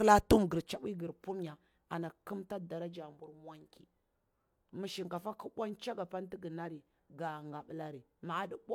che bwi gir pumnya ana kimta daraja buru mwanki, mi shinkafa ki bwa tchanga pani ti gi nari nga gabilari, mi adi